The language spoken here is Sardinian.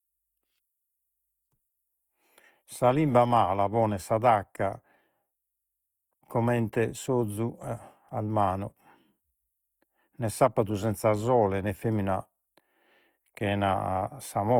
Sa limba mala ponet sa tacca comente s'ozu armanu. Nè sapadu senza sole, nè femina chena s'amore,